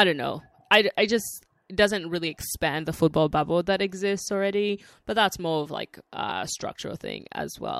don't know. I, I just it doesn't really expand the football bubble that exists already, but that's more of like a structural thing as well.